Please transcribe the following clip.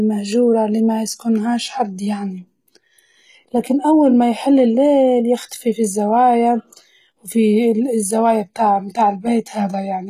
المهجورة اللي ما يسكنهاش حد يعني، لكن أول ما يحل الليل يختفي في الزوايا في الزوايا بتاع متاع البيت هذا يعني